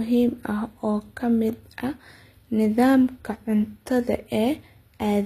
muhiim ah oo ka mid ah nidaamka cuntada ee